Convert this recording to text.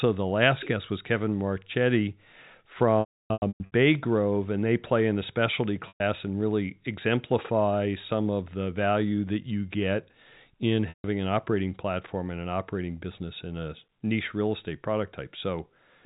the last guest was Kevin Marchetti, from um, Bay Grove, and they play in a specialty class and really exemplify some of the value that you get in having an operating platform and an operating business in a niche real estate product type. So